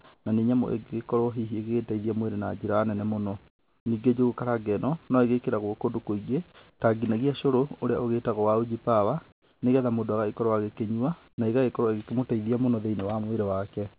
Na nĩ nyamũ ĩgĩkoragwo hihi ĩgĩteithia mwĩrĩ na njĩra nene mũnó. Ningĩ njũgũ karanga ĩno no, ĩgĩkĩragwo kũndũ kũingĩ ta nginagia cũrũ úrĩa ũgíĩtagwo wa uji power nĩgetha mũndũ agagĩkorwo agĩkĩnyua, na ĩgagĩkorwo ĩkĩmũteithia mũno thĩinĩ wa mwĩrĩ wake.